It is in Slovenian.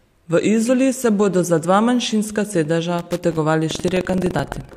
V Izoli se bodo za dva manjšinska sedeža potegovali štirje kandidati.